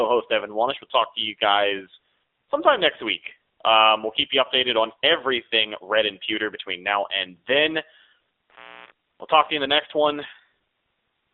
host, Evan Wanish. We'll talk to you guys sometime next week. Um, we'll keep you updated on everything red and pewter between now and then. We'll talk to you in the next one.